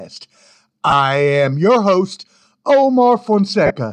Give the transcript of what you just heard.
I am your host, Omar Fonseca,